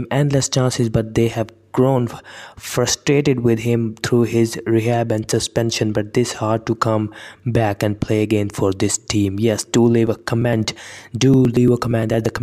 endless chances, but they have grown frustrated with him through his rehab and suspension, but this hard to come back and play again for this team. Yes, do leave a comment. Do leave a comment as the